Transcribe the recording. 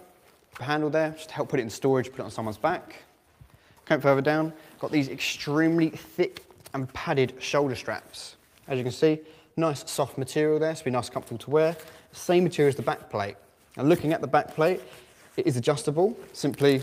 handle there, just to help put it in storage, put it on someone's back. Come further down, got these extremely thick and padded shoulder straps. As you can see, nice soft material there, so be nice comfortable to wear. Same material as the back plate. And looking at the back plate, it is adjustable, simply